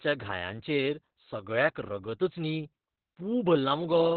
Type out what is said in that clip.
घायांचेर सगळ्याक रगतच न्ही, पूं भल्ला मगो.